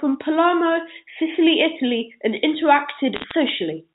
from Palermo, Sicily Italy and interacted socially.